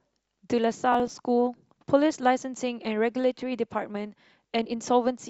De La Salle School Police Licensing and Regulatory Department and Insolvency